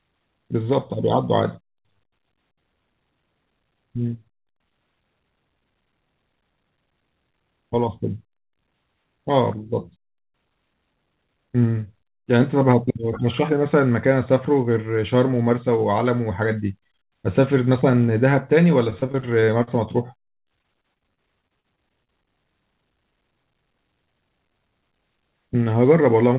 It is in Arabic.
بالظبط آه، بيعدوا عادي أمم. خلاص كده اه بالظبط امم يعني انت طب هت- هترشح لي مثلا مكان اسافره غير شرم ومرسى وعلم والحاجات دي اسافر مثلا دهب تاني ولا اسافر مرسى مطروح أمم، هجرب والله